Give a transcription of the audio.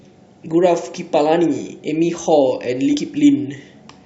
Gaurav Kripalani Amy Khor and Lee Kip Lin